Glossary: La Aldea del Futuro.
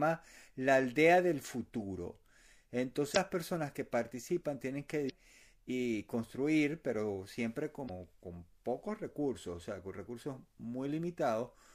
La Aldea del Futuro. Entonces, las personas que participan tienen que y construir, pero siempre como con pocos recursos, o sea, con recursos muy limitados,